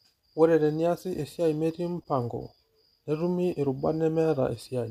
Ore teneasi esiai metii mpango, netumi irubat nemeeta esiai.